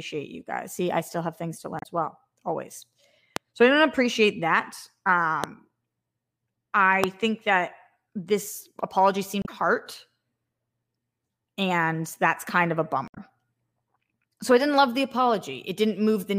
appreciate you guys. See, I still have things to learn as well, always. So I don't appreciate that. Um, I think that this apology seemed heart. And that's kind of a bummer. So I didn't love the apology. It didn't move the